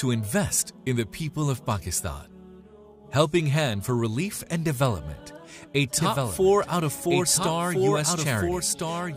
to invest in the people of Pakistan. Helping Hand for Relief and Development, a top four out of four star U.S. charity,